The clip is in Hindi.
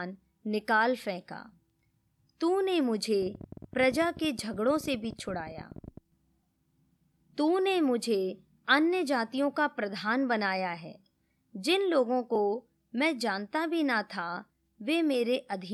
निकाल फेंका तूने मुझे प्रजा के झगड़ों से भी छुड़ाया तूने मुझे अन्य जातियों का प्रधान बनाया है जिन लोगों को मैं जानता भी ना था वे मेरे अधीन